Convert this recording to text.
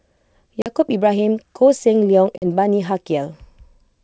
Yaacob Ibrahim Koh Seng Leong and Bani Haykal